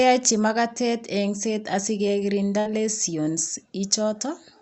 keyachi makatet engset asi kegirinda lessions ichoton